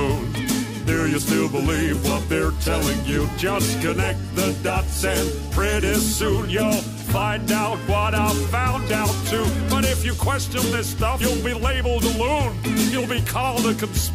moon? Do you still believe what they're telling you? Just connect the dots and pretty soon you'll find out what I found out too. But if you question this stuff, you'll be labeled a loon. You'll be called a